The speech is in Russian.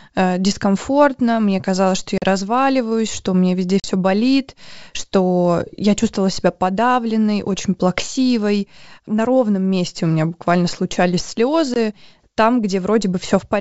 а, дискомфортно, мне казалось, что разваливаюсь, что у меня везде все болит, что я чувствовала себя подавленной, очень плаксивой. На ровном месте у меня буквально случались слезы, там, где вроде бы все в